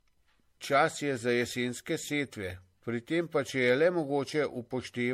Čas je za jesenske setve, pri tem pa, če je le mogoče, upoštevajmo